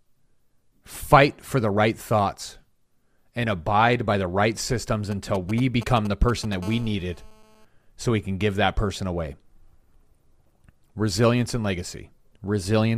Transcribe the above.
fight for the right thoughts, and abide by the right systems until we become the person that we needed so we can give that person away. Resilience and legacy. Resilience